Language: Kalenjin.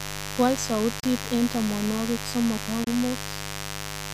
Waal sautit eng tamanwogik somok ak muut